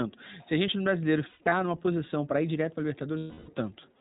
tanto. Se a gente no Brasileiro ficar numa posição para ir direto para Libertadores, tanto.